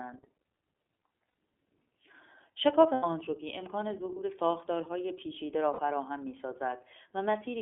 کنند. شکاف آنتروپی امکان ظهور ساختارهای پیچیده را فراهم می سازد و مسیری